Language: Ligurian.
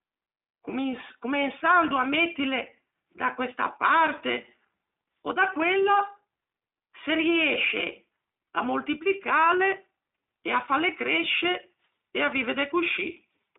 comensando à mettile da questa parte ò da quella, se riësce à moltiplicâle e à fâle cresce e à vive de coscì.